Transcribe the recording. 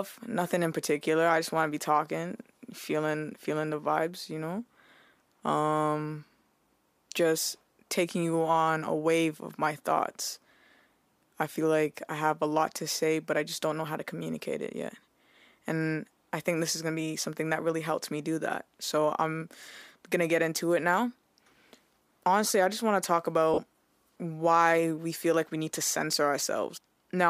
Nothing in particular. I just want to be talking, feeling, feeling the vibes. You know, um, just taking you on a wave of my thoughts. I feel like I have a lot to say, but I just don't know how to communicate it yet. And I think this is gonna be something that really helps me do that. So I'm gonna get into it now. Honestly, I just wanna talk about why we feel like we need to censor ourselves.